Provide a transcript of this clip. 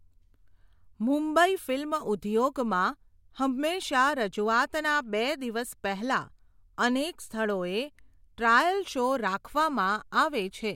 Mumbai film ઉધ્યોગમાં હંમેશાં રજુવાતના બે દિવસ પહેલાં, અનેક સ્થળોએ ટ્રાયલ શો રાખવામાં આવે છે,